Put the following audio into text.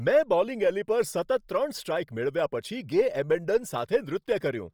મેં bowling alley પર સતત ત્રણ સ્ટ્રાઇક મેળવ્યા પછી ગે એબેન્ડન સાથે નૃત્ય કર્યું.